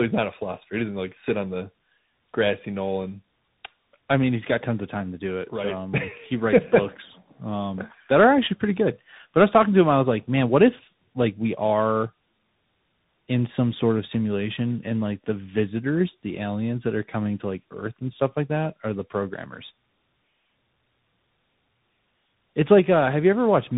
he's not a philosopher. He doesn't like sit on the grassy knoll and. I mean, he's got tons of time to do it. Right. So like, he writes books um, that are actually pretty good. But I was talking to him. I was like, man, what if like we are in some sort of simulation and like the visitors the aliens that are coming to like earth and stuff like that are the programmers it's like uh have you ever watched